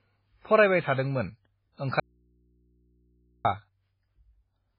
फरायबाय थादोंमोन ओंखारबोयो आफा